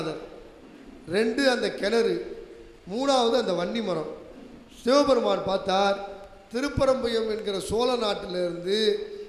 ரெண்டு அந்த கிணறு மூணாவது அந்த வன்னி மரம் சிவபெருமான் பார்த்தார் திருப்பரம்பயம் என்கிற சோழ நாட்டிலிருந்து